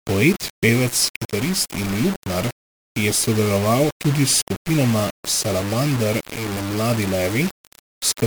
Poet, pevec, kitarist in lutnjar je sodeloval tudi s skupinama Salamander in Mladi levi, s